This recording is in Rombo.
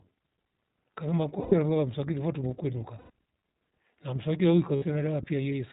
kaweu makucha ruvaluva mswaki livo tuvo kulwiwoka na mswaki yowi kosa dawa pia yeyeyi